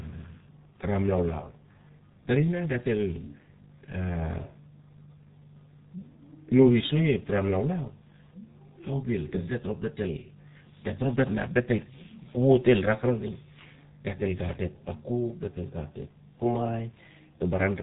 rum laulau. Na dat el nuri soi ep ram laulau, a o bel taridat rop dat nap dat el wot el ruk lar ning. datel gat a kuk, datel gat ep rumai, toh baran lar